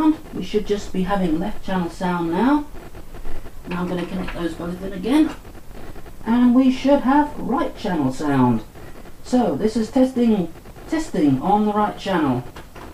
We should just be having left channel sound now. Now I'm going to connect those both in again. And we should have right channel sound. So, this is testing, testing on the right channel.